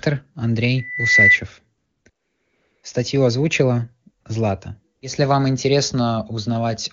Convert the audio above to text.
Андрей Усачев. Статью озвучила Злата. Если вам интересно узнавать